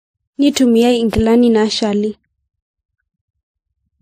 neitumiyae nkilanii nashali.